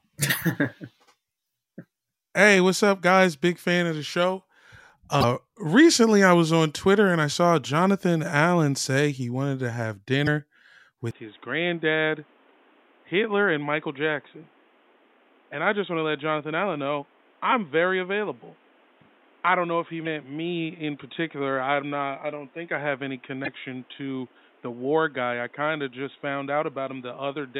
hey, what's up, guys? Big fan of the show. Uh, recently I was on Twitter and I saw Jonathan Allen say he wanted to have dinner with his granddad, Hitler, and Michael Jackson. And I just want to let Jonathan Allen know I'm very available. I don't know if he meant me in particular. I'm not I don't think I have any connection to the war guy. I kind of just found out about him the other